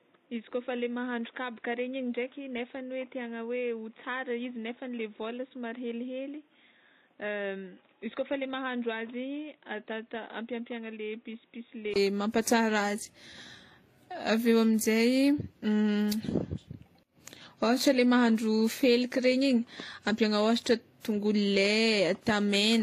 Izy kôfa le mahandro kabaka regny igny ndreky nefany hoe te hanao hoe ho tsara izy nefany le vôla somary helihely, izy kôfa le mahandro azy igny atatao ampiampiagna le episipisy le mampatsara azy, aveo aminjay ôhatra le mahandro feliky regny igny ampiagna ôhatra tongolo ley atao